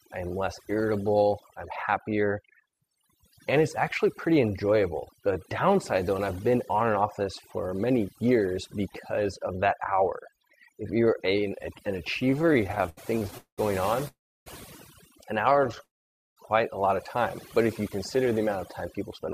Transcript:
I'm less irritable, I'm happier, and it's actually pretty enjoyable. The downside though, and I've been on and off this for many years because of that hour. If you're a, an achiever, you have things going on, an hour is quite a lot of time. But if you consider the amount of time people spend